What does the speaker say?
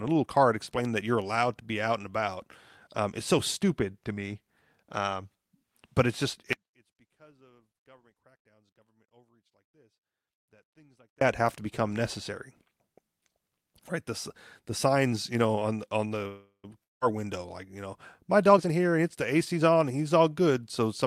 a little card explained that you're allowed to be out and about um, is so stupid to me. Um, but it's just that have to become necessary. Right, the the signs you know on on the window, like you know, my dog's in here and it's the AC's on and he's all good. So some